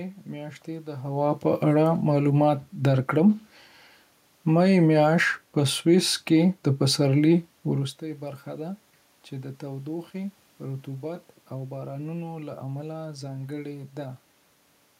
میاشتې د هوا په اړه معلومات درکړم. می میاشت په سویس کې د پسرلي وروستۍ برخه ده، چې د تودوخې، رطوبت، او بارانونو له امله ځانګړې ده.